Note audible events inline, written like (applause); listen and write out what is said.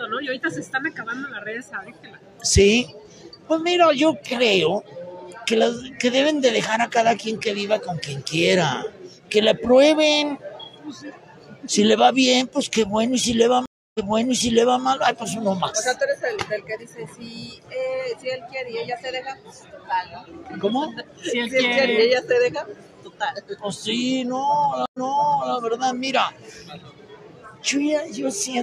¿no? Y ahorita se están acabando las redes, ¿sabes? Sí. Pues mira, yo creo que, que deben de dejar a cada quien que viva con quien quiera, que le prueben. Si le va bien, pues qué bueno, y si le va mal, ay, pues uno más. O sea, tú eres el, que dice, si, eh, si él quiere y ella se deja, pues total, ¿no? ¿Cómo? (laughs) Si él, quiere. y ella se deja, total. Pues sí, no, la verdad, mira, yo, yo siento